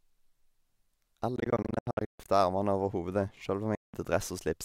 Alle gongene har eg løfta armane over hovudet, sjølv om hadde dress og slips.